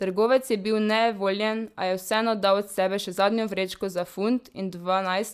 Trgovec je bil nejevoljen, a je vseeno dal od sebe še zadnjo vrečko za funt in dvanajst